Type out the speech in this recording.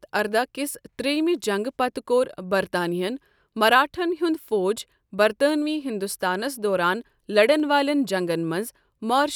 ارداہ کِس ترٛییمِہ جنگہٕ پتہٕ کوٚر برطانیہن مراٹھن ہُنٛد فوج برطانوی ہندوستانس دوران لڑن والٮ۪ن جنگن منٛز مارشل